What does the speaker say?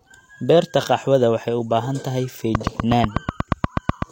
Beerta qaxwada waxay u baahan tahay feejignaan.